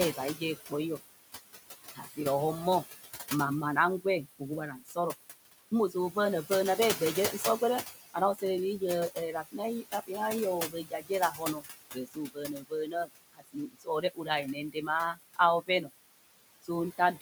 ezae je ekpoi afi rohom bho ma lumo anang gwe soo hobhara nsooro. mo zoo vaana bhegbee jere nsoo gwe re bha noo ausere baa yaa rapin aihoho. bha yaa gwe rahon bur soo zoo vaana vaana. asi nsoo re ora henendeme au yen soo nta adoo